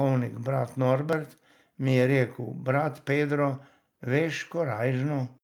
duhovnik brat Norbert mi je rekel: 'Brat Pedro, veš, korajžno.